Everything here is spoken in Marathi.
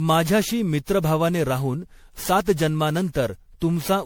माझ्याशी मित्रभावाने राहून सात जन्मानंतर तुमचा